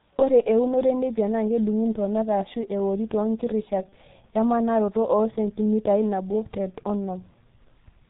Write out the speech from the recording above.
Ore eunoto enepia naa kedungi ntonat eshu eworii too nkirishat emanaroto oo sentimitai nabo te onom.